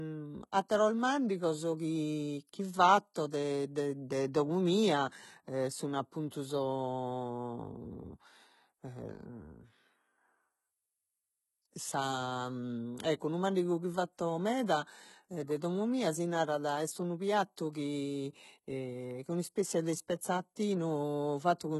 atteros mandigos fin pius vastos de de de domo mia, sun appuntu sos sa ecco una mandigu chi fatto meda de domo mia, si narat est unu piattu chi chi, est unu ispessia de ispezzatinu fattu cun